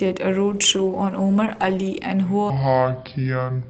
did A roadshow on Omar Ali and Ho Hak Ean